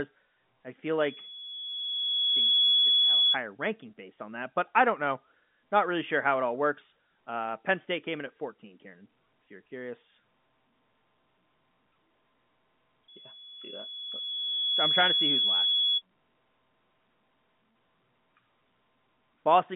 I feel like they would just have a higher ranking based on that, but I don't know. Not really sure how it all works. Uh, Penn State came in at 14, Karen, if you're curious. Yeah, see that. I'm trying to see who's last. Boston